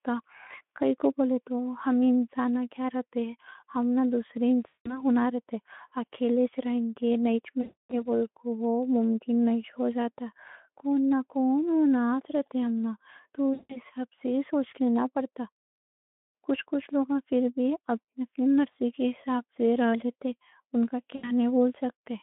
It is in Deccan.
کائیں کوں بولے تو ہم انسانا کیا رہتے ہیں ہمنا؟ ہمنا دوسرے انسانا ہونا رہتے ہیں۔ اکیلے سے رہیں گے نئچ بول کو، وہ ممکن نئچ ہو جاتا؛ کوئی نہ کوئی ہونا رہتے ہیں۔ تو حساب سے سوچ لینا پڑتا، کچھ کچھ لوگاں پھر بھی اپنی مرضی کے حساب سے رہ لیتے ہیں، ان کا نئچ بول سکتے ہیں.